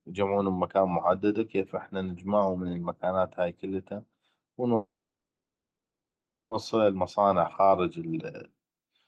يجمعونو بمكان محدده كيف احنا نجمعو من هاي المكانات كلته ونوصله لمصانع خارج